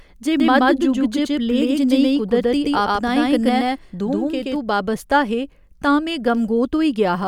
जे मद्ध जुग च प्लेग जनेही कुदरती आपदाएं कन्नै धूमकेतू बाबस्ता हे तां में गमगोत होई गेआ हा।